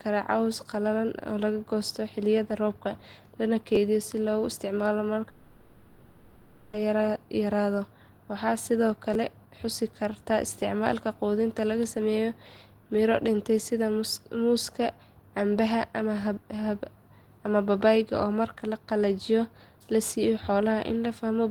karaa cawska qalalan ee laga goosto xilliyada roobka, lana kaydiyo si loogu isticmaalo marka yaraado. Waxaan sidoo kale xusi karnaa isticmaalka quudinta laga sameeyo miro dhintay sida muuska, canabka ama babaayga oo marka la qalajiyo la siiyo xoolaha. In la fahmo